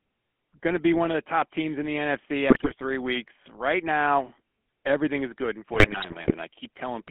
going to be one of the top teams in the NFC after three weeks. Right now, everything is good in 49 land, and I keep telling